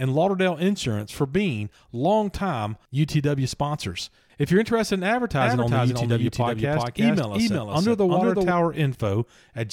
and Lauderdale Insurance for being longtime UTW sponsors. If you're interested in advertising on the UTW podcast, email us at underthewatertowerinfo at